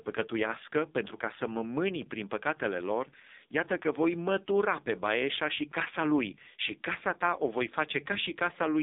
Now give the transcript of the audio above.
păcătuiască pentru ca să mă mâni prin păcatele lor, iată că voi mătura pe Baeșa și casa lui și casa ta o voi face ca și casa lui